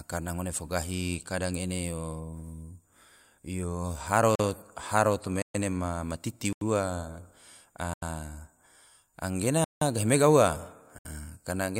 karna ngone fo gahi kadang ene yo haro toma ene ma titi ua, a anggena gahmega ua, karna